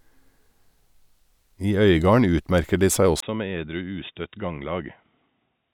I Øygarden utmerker de seg også med edru ustøtt ganglag.